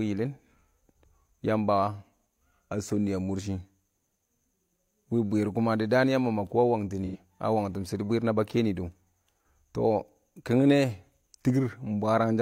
yɪlɪn Yamba a chɔnnɪ a mʊr shɪ, wɪ bwɪɪr kuma dɪ daan ma kɔ Yamba a wangtɪm mɪ nɪ dɪ shɪdo bwɪir naba kɛnɪ dʊ. tɔ kɪngnɛ tɪkɪr ɪng bwarang